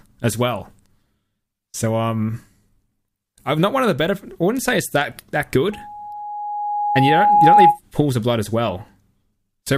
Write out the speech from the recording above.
as well. So um, I'm not one of the better. I wouldn't say it's that that good. And you don't you don't leave pools of blood as well. So